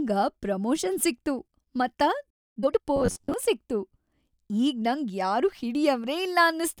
promotion ಸಿಕ್ತು ಮತ್ತ ದೊಡ್ಡ್‌ ಪೋಸ್ಟ್ನೂ ಸಿಗ್ತು, ಈಗ್ ನಂಗ್ ಯಾರೂ ಹಿಡಿಯವ್ರೇ ಇಲ್ಲ